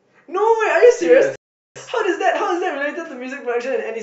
no wait are you serious how does that how is that related to music production in any